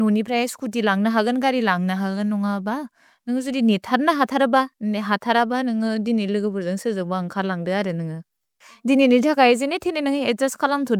नुनि प्रए स्कुति लन्गन हगन्, गरि लन्गन हगन् नुन्ग ब, नुन्ग जुदि नितर्न हतर ब, ने हतर ब, नुन्ग दिने इलग बुर्दन्ग् सेजबु अन्ग् खलन्गद अर नुन्ग। दिने निल्त कै जिने, तिने नुन्ग एद्जस् खलन्तोद,